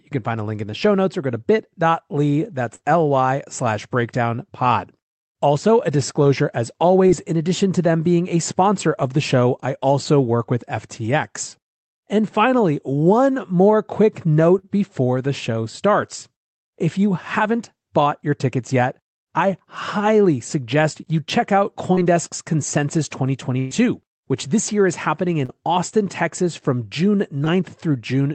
You can find a link in the show notes or go to bit.ly, that's ly slash breakdown pod. Also, a disclosure as always, in addition to them being a sponsor of the show, I also work with FTX. And finally, one more quick note before the show starts. If you haven't bought your tickets yet, I highly suggest you check out Coindesk's Consensus 2022, which this year is happening in Austin, Texas from June 9th through June